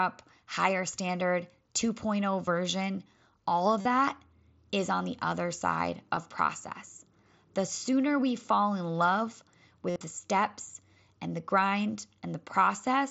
up, higher standard, 2.0 version, all of that is on the other side of process. The sooner we fall in love with the steps and the grind and the process,